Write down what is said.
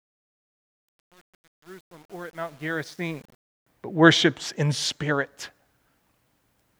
who doesn't merely worship at Jerusalem or at Mount Gerizim but worships in spirit